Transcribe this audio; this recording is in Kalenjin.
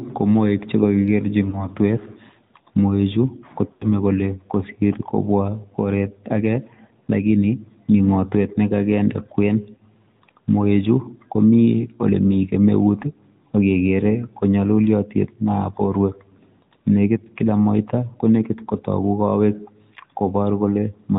ko moek chekakikerji ngotwet. Moechu kotiemei kole kosir kobwa koret age lakini mi ngotwek ne kakende kwen. Moechu komi ole mi kemeut ak kekere konyaluliotin borwek nekit kila moita konekit kotoku kowek kobor kole